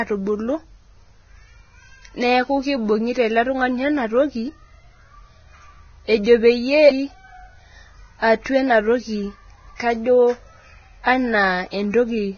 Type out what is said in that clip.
atubulu neeku kibung'ita ele tung'ani ena toki peyie epik atua enatoki